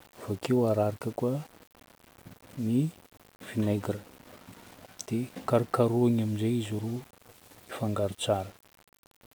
vake araraka koa ny vinaigre. Dia karokarohigna ami'izay izy roa hifangaro tsara.